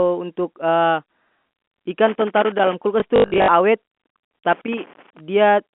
untuk ikan tong taru dalam kulkas tu dia tapi dia